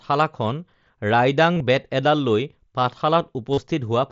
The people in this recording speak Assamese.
পাঠশালাখন ৰাইডাং বেত এডাল লৈ পাঠশালাত উপস্থিত হোৱা